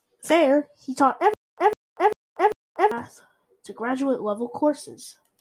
There he taught math to graduate-level courses.